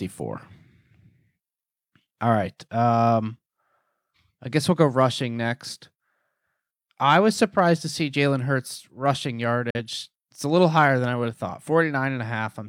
four. All right. Um, I guess we'll go rushing next. I was surprised to see Jalen Hurts rushing yardage it's a little higher than I would have thought. 49 and a half I'm